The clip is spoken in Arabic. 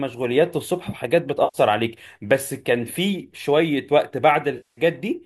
مشغوليات الصبح وحاجات بتاثر عليك بس كان في شويه وقت بعد الحاجات دي